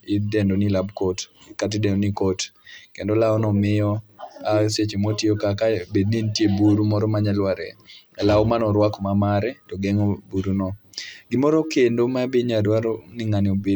idendo ni lab coat katidendo ni coat. Kendo lawno miyo a seche mwatiyo ka kae bedni nitie buru moro manya lwar e lawu manorwako ma mare, to geng'o buru no. Gimoro kendo ma be inya dwaro ni ng'ani obed